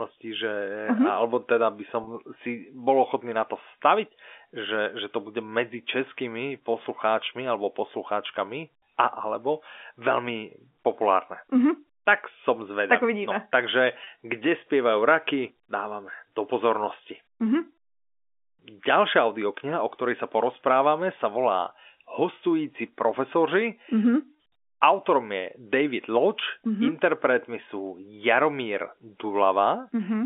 že, uh-huh. alebo teda by som si bol ochotný na to staviť, že, že to bude medzi českými poslucháčmi alebo poslucháčkami a alebo velmi populárne. Uh-huh. Tak som zvedavý. Tak uvidíme. No, takže kde spievajú raky, dávame do pozornosti. Uh-huh. Ďalšia audiokňa, o ktorej sa porozprávame, sa volá Hostující profesoři. Uh-huh. Autorom je David Loč, mm -hmm. interpretmi jsou Jaromír Dulava, mm -hmm.